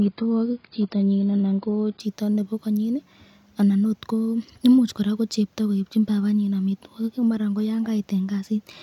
amitwakik chitanyin ,imuch koraa ko lakwet ne chepto neibchin kwanda amitwakik, mara ko Yan kait eng kasit,